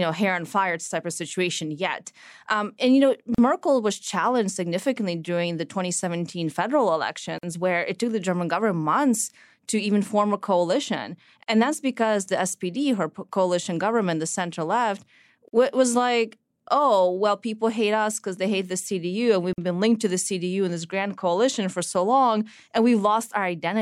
know hair on fire type of situation yet. Um, and you know, Merkel was challenged significantly during the 2017 federal elections, where it took the German government months to even form a coalition, and that's because the SPD, her coalition government, the center left what was like, oh, well, people hate us because they hate the CDU and we've been linked to the CDU and this grand coalition for so long and we've lost our identity.